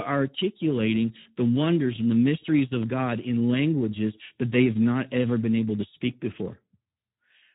are articulating the wonders and the mysteries of God in languages that they have not ever been able to speak before.